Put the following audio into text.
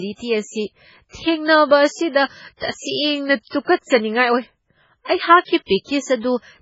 Quality ꯑꯁꯤ ꯊꯦꯡꯅꯕ ꯑꯁꯤꯗ ꯇꯁꯦꯡꯅ ꯇꯨꯀꯠꯆꯅꯤꯡꯉꯥꯏ ꯑꯣꯏ ꯫ ꯑꯩꯍꯥꯛꯀꯤ ꯄꯦꯀꯦꯖ ꯑꯗꯨ